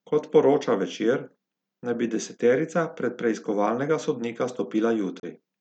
Kot poroča Večer, naj bi deseterica pred preiskovalnega sodnika stopila jutri.